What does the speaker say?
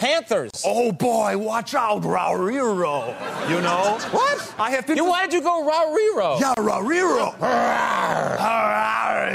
Panthers? Oh, boy, watch out, Rauriro. You know? what? I have been... You wanted to go Rauriro. Yeah, Rauriro.